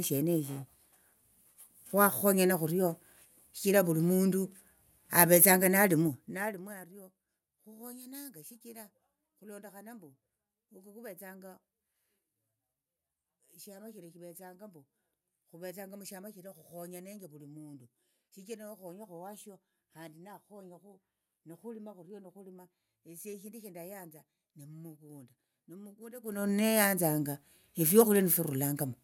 sheneshi khwakhonyana khurio shichira vuli mundu avetsanga nalimwo nalimwo ario khukhonyananga shichira khulonokhana mbu oko kuvetsanga eshiama shilia shivetsanga mbu khuvetsanga mushiama shino khukhonyanenje vuli mundu shichira nokhonyekho owashio khandi nakhkhonyekhu nukhulima khurio nukhulima esie eshindu shindayanza nimukunda nimukunda kuno neyanzanga efiokhulia nefio firulangamu.